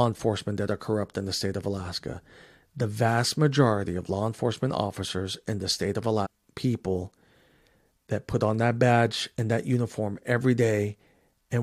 enforcement that are corrupt in the state of Alaska. The vast majority of law enforcement officers in the state of Alaska people that put on that badge and that uniform every day and